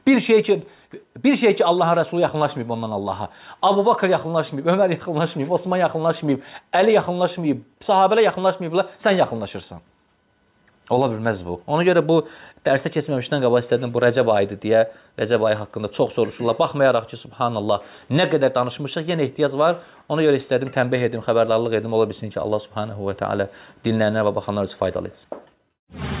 Bir şey ki bir şey ki Allahın Rəsulu yaxınlaşmayıb ondan Allaha. Əbu Bakr yaxınlaşmayıb, Ömər yaxınlaşmayıb, Osman yaxınlaşmayıb, Əli yaxınlaşmayıb, sahabelər yaxınlaşmayıblar, sən yaxınlaşırsan. Ola bilməz bu. Ona görə bu dərsə keçməmişdən qabaq istədim bu Rəcəb ayıdır deyə Rəcəb ayı haqqında çox soruşurlar. Baxmayaraq ki, subhanallah, nə qədər danışmışıq, yenə ehtiyac var. Ona görə istədim tənbeh edim, xəbərdarlıq edim. Ola bilsin ki, Allah subhanahu və təala dinləyənlər və baxanlar üçün faydalı etsin.